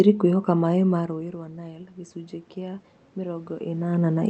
kwĩhoka maĩ ma rũũĩ rwa Nile gĩcunjĩ kia mĩrongo ĩnana na